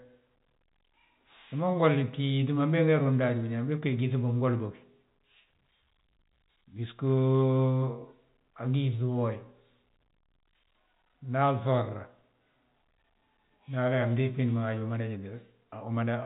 bima ngolini btíiti ma beg nge ruŋ daaji biñaŋ, bég bàgí gyíŧi binbol bógi. Bisgoo, agí yíŧi uwooye, nda aŧoorna, ngi Haala yaa mteeg biindi ma gaaj umada